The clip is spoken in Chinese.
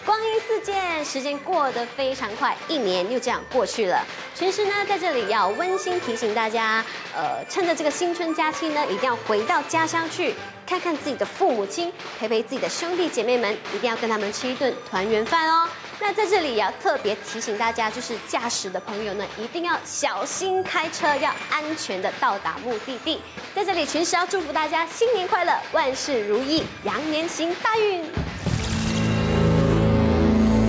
光阴似箭，时间过得非常快，一年又这样过去了。群师呢，在这里要温馨提醒大家，呃，趁着这个新春假期呢，一定要回到家乡去看看自己的父母亲，陪陪自己的兄弟姐妹们，一定要跟他们吃一顿团圆饭哦。那在这里也要特别提醒大家，就是驾驶的朋友呢，一定要小心开车，要安全的到达目的地。在这里，群师要祝福大家新年快乐，万事如意，羊年行大运。